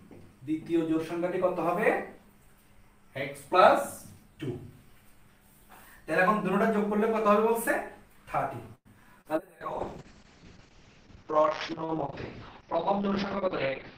দ্বিতীয় জোর সংখ্যাটি কত হবে এক্স প্লাস টু তাহলে এখন দুটোটা যোগ করলে কত হবে বলছে থার্টি তাহলে দেখো প্রশ্ন মতে প্রথম জোর সংখ্যা কত এক্স